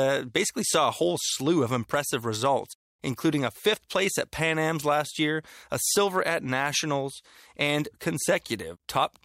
uh, basically saw a whole slew of impressive results, including a fifth place at Pan Am's last year, a silver at Nationals, and consecutive top